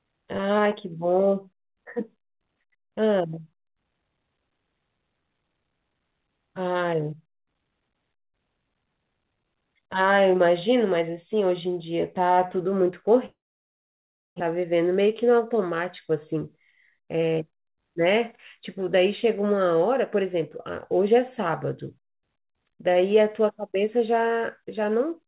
Ai, que bom. Ah, ai, ai, eu imagino, mas assim, hoje em dia tá tudo muito corrido, tá vivendo meio que no automático, assim, né? Tipo, daí chega uma hora, por exemplo, ah, hoje é sábado, daí a tua cabeça já, já não,